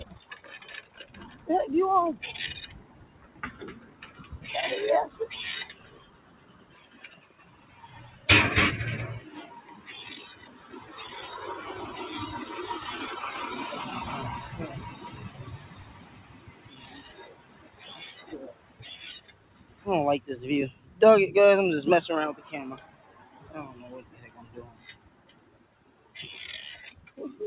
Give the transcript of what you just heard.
Heck you on. I don't like this view. Dug it, guys. I'm just messing around with the camera. I don't know what the heck I'm